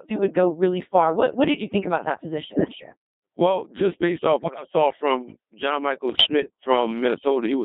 that would go really far. What, what did you think about that position this year? Well, just based off what I saw from John Michael Schmitz from Minnesota, he was